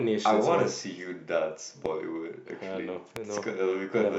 I want to see you dance Bollywood actually it's gonna be quite